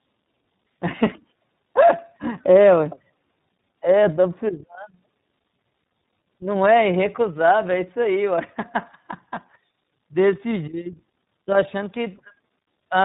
É, ué. É, tá precisando. Não é irrecusável, é isso aí, ué. Desse jeito. Tô achando que. Ah,